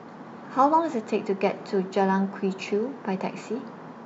How Long Does IT Take to get to Jalan Quee Chew By Taxi